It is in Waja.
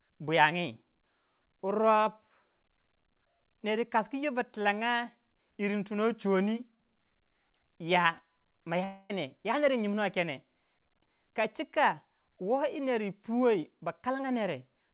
buyongi rop, ner wu kas gu yo ba tilanga irin tu no chuwoni ya. ya ner wu nyim no kene. kachika woyi ner wu puwai ba karanga nere